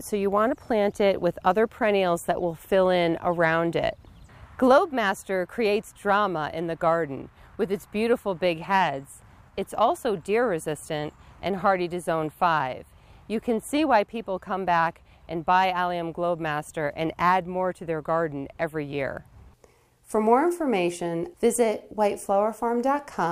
so you want to plant it with other perennials that will fill in around it. Globemaster creates drama in the garden with its beautiful big heads. It's also deer resistant and hardy to zone 5. You can see why people come back and buy Allium Globemaster and add more to their garden every year. For more information, visit whiteflowerfarm.com